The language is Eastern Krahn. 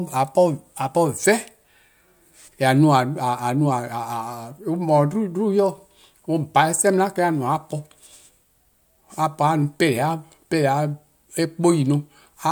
'veh 'an mua-dih-eh dubu' dih 'de an bha sehn mla 'i eh a no-a a po-eh, a po-eh :a no 'peleh 'kpou a